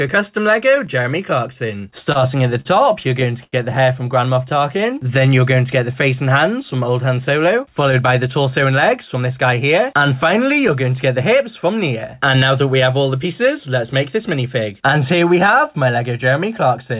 a custom Lego Jeremy Clarkson. Starting at the top, you're going to get the hair from Grand Moff Tarkin, then you're going to get the face and hands from Old Han Solo, followed by the torso and legs from this guy here, and finally you're going to get the hips from Nya. And now that we have all the pieces, let's make this minifig. And here we have my Lego Jeremy Clarkson.